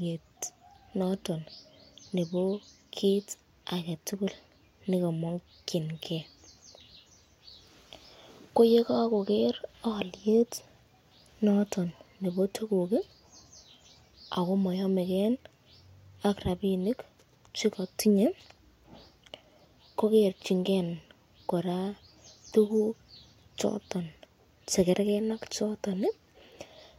olyet noton nebo kiit age tugul ne komokinge. Ko ye kagoker olyet noton nebo tuguk ago moyomeke ak rabinik che kotinye, ko kerchinge kora tuguk choton che kergen ak choto